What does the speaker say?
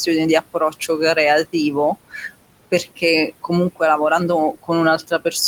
questione di approccio creativo perché comunque lavorando con un'altra